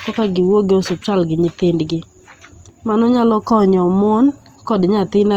koka giwyuog e osiptal gi nyithindgi. Mano nyalo konyo mon kod nyathi